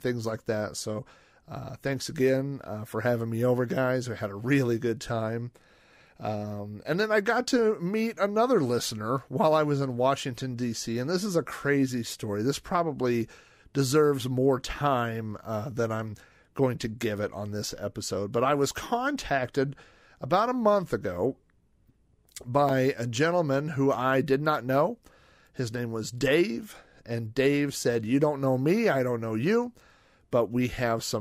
things like that. So uh, thanks again for having me over, guys. We had a really good time. Um, and then I got to meet another listener while I was in Washington, D.C. And this is a crazy story. This probably deserves more time uh, than I'm going to give it on this episode. But I was contacted about a month ago by a gentleman who I did not know. His name was Dave. And Dave said, You don't know me, I don't know you, but we have some